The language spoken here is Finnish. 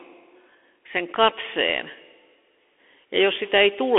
sen katseen, ja jos sitä ei tule,